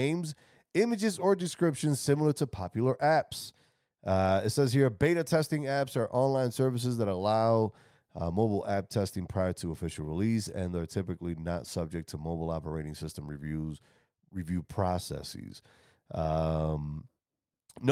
names, images, or descriptions similar to popular apps. Uh, it says here beta testing apps are online services that allow uh, mobile app testing prior to official release and are typically not subject to mobile operating system reviews review processes. Um,